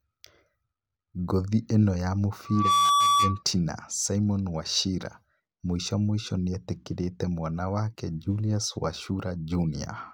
Ngũthi ĩno ya mũbira ya Argentina, Simon Wachira, mũico mũico nĩetĩkĩrĩte mwana wake Julius Wachura Juniour